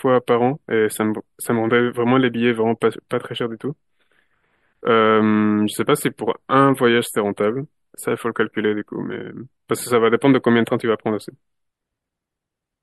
fois par an et ça me, ça me rendait vraiment les billets vraiment pas, pas très chers du tout. Euh, je sais pas si pour un voyage c'est rentable. Ça, il faut le calculer du coup, mais parce que ça va dépendre de combien de temps tu vas prendre aussi.